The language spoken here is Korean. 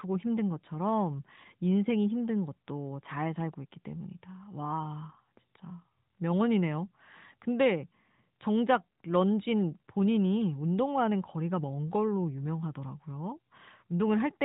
힘든 것처럼 인생이 힘든 것도 잘 살고 있기 때문이다. 와, 진짜 명언이네요. 근데 정작 런쥔 본인이 운동과는 거리가 먼 걸로 유명하더라고요. 운동을 할